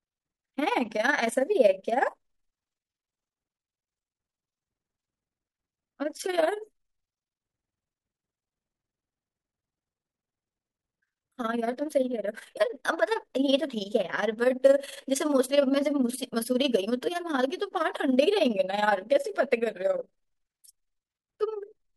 हैं क्या ऐसा भी है क्या अच्छा यार हाँ यार तुम सही कह रहे हो यार अब मतलब ये तो ठीक है यार बट जैसे मोस्टली मैं जब मुसी- मसूरी गई हूँ तो यार वहां के तो पहाड़ ठंडे ही रहेंगे ना यार कैसी बातें कर रहे हो तुम